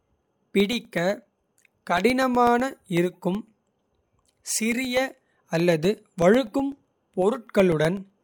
பிடிக்க கடினமாக. இருக்கும் சிறிய அல்லது வழுக்கும் பொருட்களுடன்.